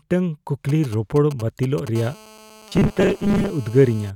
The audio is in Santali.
ᱢᱤᱫᱴᱟᱝ ᱠᱩᱠᱞᱤ ᱨᱚᱯᱚᱲ ᱵᱟᱹᱛᱤᱞᱚᱜ ᱨᱮᱭᱟᱜ ᱪᱤᱱᱛᱟᱹ ᱤᱧᱮ ᱩᱫᱜᱟᱹᱨᱤᱧᱟᱹ ᱾